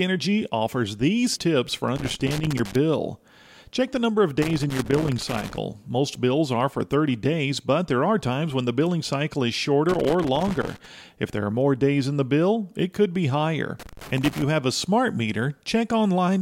Energy offers these tips for understanding your bill. Check the number of days in your billing cycle. Most bills are for 30 days, but there are times when the billing cycle is shorter or longer. If there are more days in the bill, it could be higher. And if you have a smart meter, check online